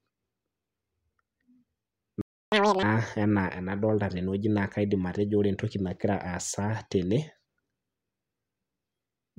naa ore naa ena enadolita teneweji naa kaidim etejo ore entoki nagira aasa tene